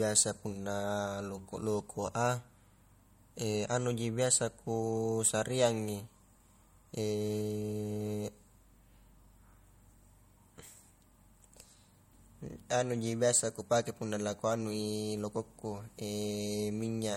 biasa punna loko-lokoa anuji biasa ku sareangi, anuji biasa kupake punna la kuanui lokokku minyak,